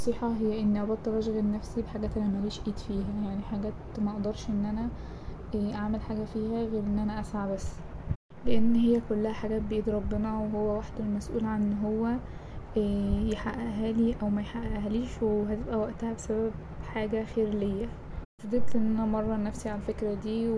نصيحة هي إني أبطل أشغل نفسي بحاجات أنا مليش أيد فيها يعني حاجات مقدرش إن أنا أعمل حاجة فيها غير إن انا أسعى بس لأن هي كلها حاجات بأيد ربنا وهو وحده المسئول عن إن هو يحققهالي أو ميحققهاليش وهتبقى وقتها بسبب حاجة خير ليا ،فضلت إن انا امرن نفسي على الفكرة دي